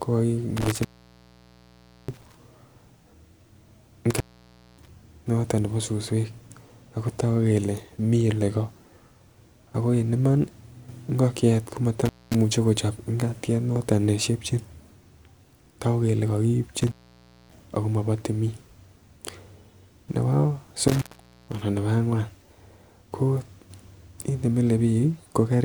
ko kokindechi noton nebo suswek akotoku kele mii ole koo ako en Imani ingokiet komotom komuche kochob ikatyet noton neshebchin toku kele kokiipchin ako mobo timin. Nebo anan nebo angwan ko kit nemile bik kii ko